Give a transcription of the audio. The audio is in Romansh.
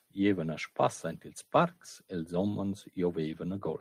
giaivan a spass aint ils parcs e’l homens giovaivan a golf.»